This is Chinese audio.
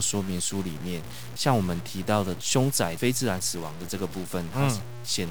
说明书里面，像我们提到的凶宅、非自然死亡的这个部分，它显